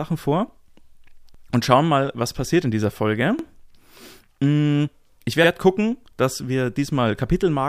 Sachen vor und schauen mal, was passiert in dieser Folge. Mm, ich werde gucken, dass wir diesmal Kapitelmarken